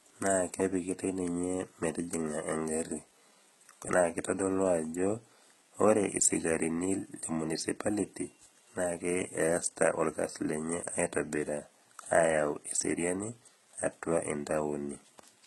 naake epikitai ninye metijing'a atua engari. Naake eitadolu ajo ore isikarini le municipality naake ietodolu ajo easita olkasi lenye aitobiraa ayau eseriani atua intaoni.